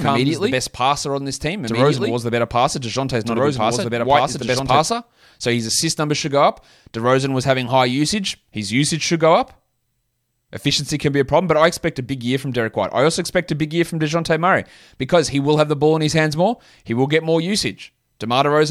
becomes the best passer on this team immediately. DeRozan was the better passer. DeJounte is not a good passer. White is the best passer, so his assist numbers should go up. DeRozan was having high usage. His usage should go up. Efficiency can be a problem, but I expect a big year from Derek White. I also expect a big year from DeJounte Murray because he will have the ball in his hands more. He will get more usage. DeMar DeRozan